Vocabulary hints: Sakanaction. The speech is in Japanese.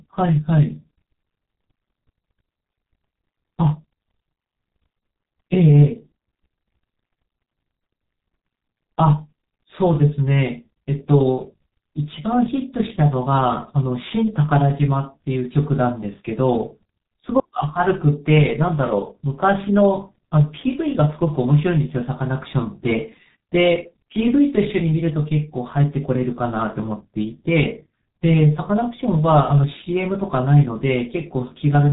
はいはい。あ、ええ、ええあ、そうですね。えっと、一番ヒットしたのが、あの、新宝島っていう曲なんですけど、明るくて、なんだろう、昔の、あの、PV がすごく面白いんですよ、サカナクションって。で、PV と一緒に見ると結構入ってこれるかなと思っていて、で、サカナクションは、あの、CM とかないので、結構気軽